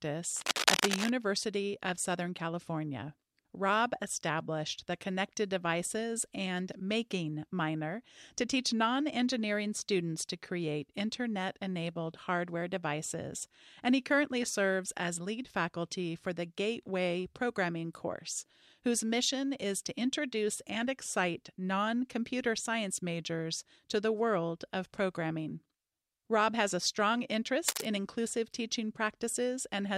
practice at the University of Southern California. Rob established the Connected Devices and Making minor to teach non engineering students to create internet enabled hardware devices, and he currently serves as lead faculty for the Gateway Programming course, whose mission is to introduce and excite non computer science majors to the world of programming. Rob has a strong interest in inclusive teaching practices and has